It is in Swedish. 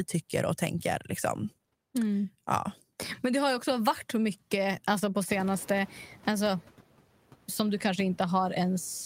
tycker och tänker. Liksom. Mm. Ja. Men det har ju också varit så mycket alltså på senaste, alltså, som du kanske inte har ens